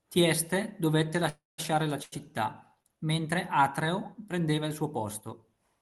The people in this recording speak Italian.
Tieste dovette lasciare la città, mentre Atreo prendeva il suo posto.